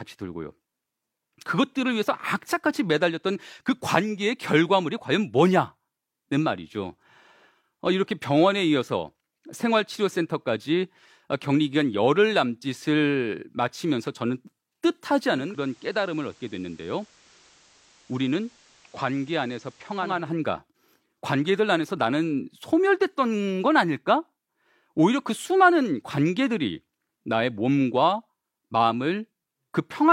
같이 들고요. 그것들을 위해서 악착같이 매달렸던 그 관계의 결과물이 과연 뭐냐는 말이죠. 어, 이렇게 병원에 이어서 생활치료센터까지 어, 격리 기간 열흘 남짓을 마치면서 저는 뜻하지 않은 그런 깨달음을 얻게 됐는데요. 우리는 관계 안에서 평안한가? 관계들 안에서 나는 소멸됐던 건 아닐까? 오히려 그 수많은 관계들이 나의 몸과 마음을 그